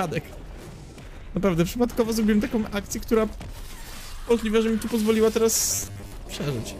Naprawdę, przypadkowo zrobiłem taką akcję, która możliwe, że mi tu pozwoliła teraz przeżyć.